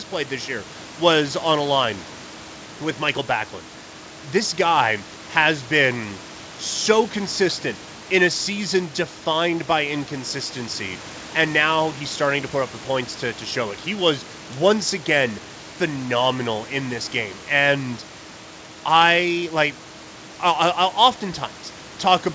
played this year was on a line with Michael Backlund this guy has been so consistent in a season defined by inconsistency. And now he's starting to put up the points to, to show it. He was once again phenomenal in this game. And I like I'll, I'll, oftentimes talk